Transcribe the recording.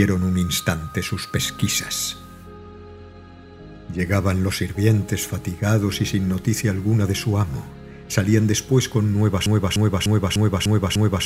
un instante sus pesquisas. Llegaban los sirvientes fatigados y sin noticia alguna de su amo. Salían después con nuevas